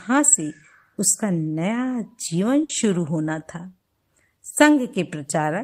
जहाँ से उसका नया जीवन शुरू होना था संघ के प्रचारक